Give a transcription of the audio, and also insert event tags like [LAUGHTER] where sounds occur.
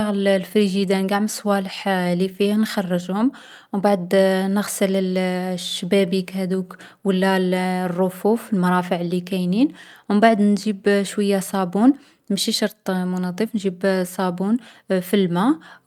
الفريجيدان قاع من الصوالح لي فيه، نخرّجهم. و مبعد نغسل الـ الشبابيك هاذوك و لا الـ [HESITATION] الرفوف المرافع لي كاينين. و مبعد نجيب شوية صابون ماشي شرط منظّف. نجيب الصابون في الما،